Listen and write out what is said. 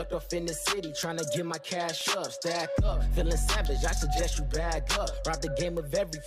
ducked off in the city, trying to get my cash up. Stack up, feeling savage, I suggest you bag up. Rob the game of